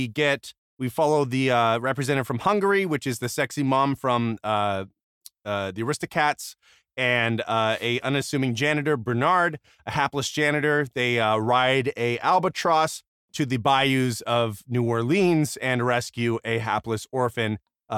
get we follow the uh, representative from Hungary, which is the sexy mom from uh, uh, the Aristocats, and uh, a unassuming janitor Bernard, a hapless janitor. They uh, ride a albatross to the bayous of New Orleans and rescue a hapless orphan, uh,